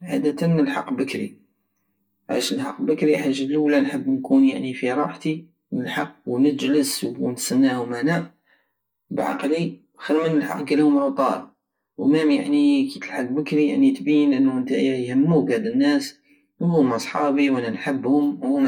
عادتا نلحق بكري علاش نلحق بكري حاجة اللولى نحب نكون في راحتي نلحق ونجلس ونسناهم انا بعقلي خير من نلحقلهم روتار ومام يعني كي تلحق بكري يعني تبين نتايا يهموك هاد الناس وهوما صحابي ونحبهم